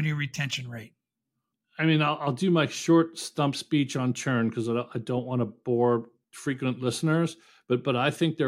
retention rate? I mean, I'll, I'll do my short stump speech on churn because I, I don't want to bore frequent listeners. But but I think there